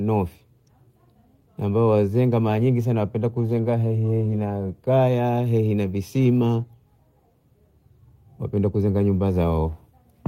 wanofi ambao wazenga mara nyingi sana wapenda kuzenga hehehe na kaya, hehehe na visima, wapenda kuzenga nyumba zao